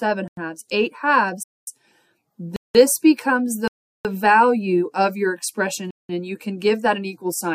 seven halves, eight halves, this becomes the value of your expression, and you can give that an equal sign.